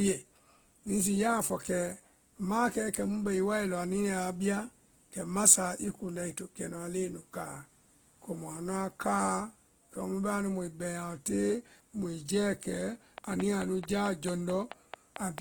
ye, hiŋi zii ya a fɔ kɛ maãkɛɛ kɛ mu bɛ i wai lɔ anu yaa wa bia, kɛ ŋma sáa i kuŋnda i to kɛnuã leenu kaa, komu anuã kaa kɛmu mu bɛa nu muĩ bɛŋ a lɔ tee, nuĩ jɛɛkɛ anu ya anu jaa jɔndɔ, abee